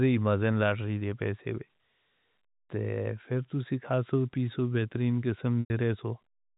ہی مزے نی لاٹری تھی پیسے بھی تے پھیر تو سکھا سو پیسو بہترین قسم دے رہے سو۔